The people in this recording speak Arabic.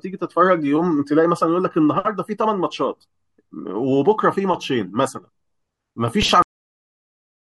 بتيجي تتفرج يوم تلاقي مثلا يقول لك النهارده في 8 ماتشات وبكره في ماتشين مثلا ما فيش عندنا مستحيل